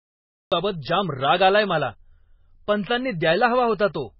फाऊलबाबत जाम राग आलाय मला! पंचांनी द्यायला हवा होता तो.